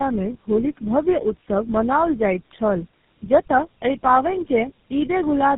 किलामे होलीक भव्य उत्सव मनाओल जाइत छल, जतय एहि पावनिकेँ ईद ए गुलाबी